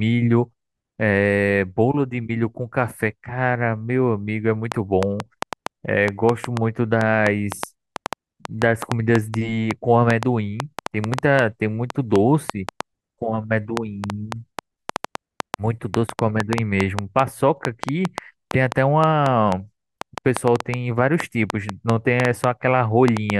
milho, é, bolo de milho com café. Cara, meu amigo, é muito bom. É, gosto muito das, das comidas de, com amendoim. Tem muita, tem muito doce com amendoim. Muito doce com amendoim mesmo. Paçoca aqui tem até uma pessoal tem vários tipos, não tem é só aquela rolinha.